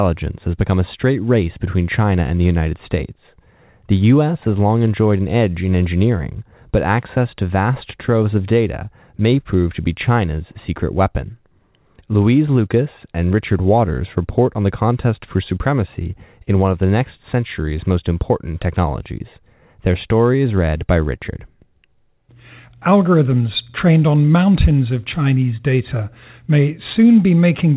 intelligence has become a straight race between China and the United States. The U.S. has long enjoyed an edge in engineering, but access to vast troves of data may prove to be China's secret weapon. Louise Lucas and Richard Waters report on the contest for supremacy in one of the next century's most important technologies. Their story is read by Richard. Algorithms trained on mountains of Chinese data may soon be making